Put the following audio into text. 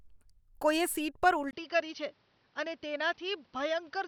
કોઈએ સીટ પર ઊલટી કરી છે અને તેનાથી ભયંકર